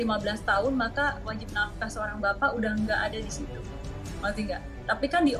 15 tahun maka wajib nafkah seorang bapak udah nggak ada di situ ngerti nggak? Tapi kan di